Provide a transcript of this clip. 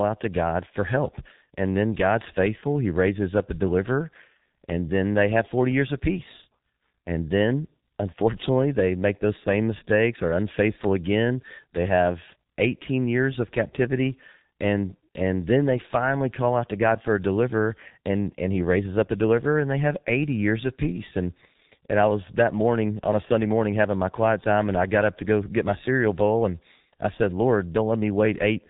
out to God for help. And then God's faithful. He raises up a deliverer. And then they have 40 years of peace. And then, unfortunately, they make those same mistakes, are unfaithful again. They have 18 years of captivity. And and then they finally call out to God for a deliverer, and, and he raises up a deliverer, and they have 80 years of peace. And and I was that morning on a Sunday morning having my quiet time, and I got up to go get my cereal bowl, and I said, Lord, don't let me wait eight